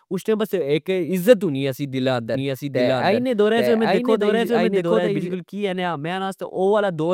اس ٹئم اک عزت ہونی سی دلہ اندرتہ اج نے دورہچ دیکھو تہ اج نے دورہچ بلکل کیہ نامیں آکھنا او آلا دور